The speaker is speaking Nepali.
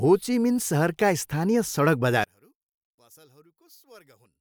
हो ची मिन्ह सहरका स्थानीय सडक बजारहरू पसलहरूको स्वर्ग हुन्।